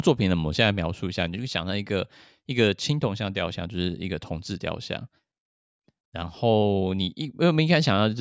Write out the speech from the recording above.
作品的，我现在描述一下，你就想到一个一个青铜像雕像，就是一个铜制雕像。然后你一我们应该想到就